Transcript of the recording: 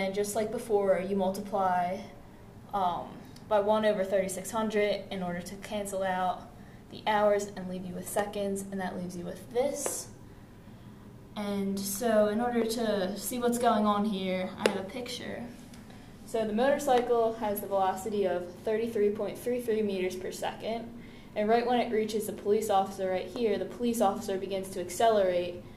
then just like before, you multiply um, by 1 over 3600 in order to cancel out the hours and leave you with seconds, and that leaves you with this. And so in order to see what's going on here, I have a picture. So the motorcycle has the velocity of 33.33 meters per second, and right when it reaches the police officer right here, the police officer begins to accelerate